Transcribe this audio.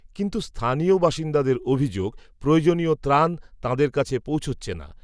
কিন্ত্ত স্থানীয় বাসিন্দাদের অভিযোগ, প্রয়োজনীয় ত্রাণ, তাঁদের কাছে পৌঁছচ্ছে না